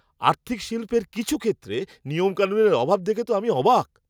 আর্থিক শিল্পের কিছু ক্ষেত্রে নিয়মকানুনের অভাব দেখে তো আমি অবাক!